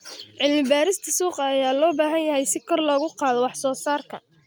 Cilmi-baarista suuqa ayaa loo baahan yahay si kor loogu qaado wax soo saarka.